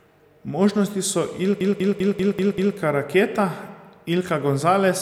Možnosti so Ilka Raketa, Ilka Gonzales